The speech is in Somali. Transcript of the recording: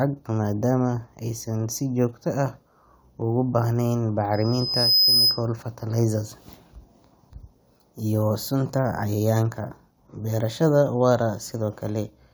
maadaama aysan si joogta ah ugu baahneyn bacriminta chemical fertilizers Iyo sunta ayaanka beerashada waara sidoo kale